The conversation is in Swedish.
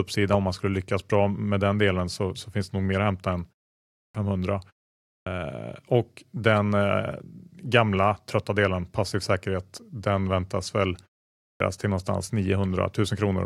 uppsida om man skulle lyckas bra med den delen så, så finns det nog mer att hämta än 400-500. Eh, och den eh, gamla trötta delen, passiv säkerhet, den väntas väl värderas till någonstans 900 000 kronor